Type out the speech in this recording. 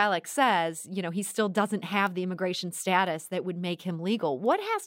Alex says, you know, he still doesn't have the immigration status that would make him legal. What has